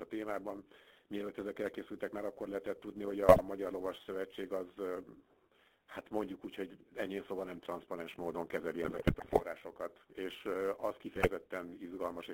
a témában, mielőtt ezek elkészültek, már akkor lehetett tudni, hogy a Magyar Lovas Szövetség az hát mondjuk úgy, hogy ennyi szóval nem transzparens módon kezeli ezeket a forrásokat. És az kifejezetten izgalmas